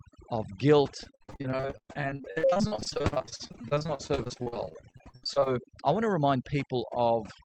of guilt, you know, and it does not serve us, does not serve us well. So I want to remind people of